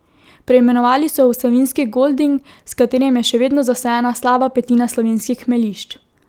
Preimenovali so jo v savinjski golding, s katerim je še vedno zasajena slaba petina slovenskih hmeljišč.